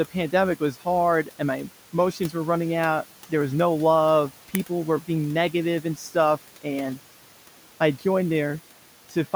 the pandemic was hard, and my emotions were running out. There was no love. People were being negative and stuff, and I joined there to